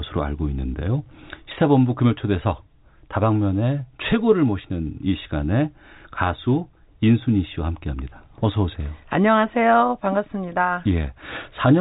것으로 알고 있는데요. 시사본부 금요초대서 다방면에 최고를 모시는 이 시간에 가수 인순이 씨와 함께합니다. 어서 오세요. 안녕하세요. 반갑습니다. 예. 4년